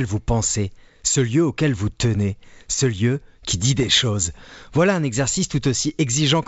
vous pensez, ce lieu auquel vous tenez, ce lieu qui dit des choses. Voilà un exercice tout aussi exigeant